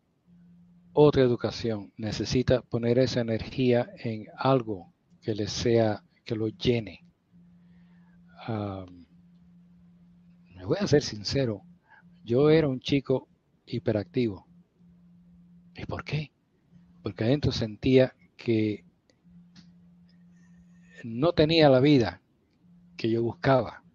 otra educación, necesita poner esa energía en algo que le sea, que lo llene. Ah, me voy a ser sincero, yo era un chico hiperactivo. ¿Y por qué? Porque adentro sentía que no tenía la vida que yo buscaba.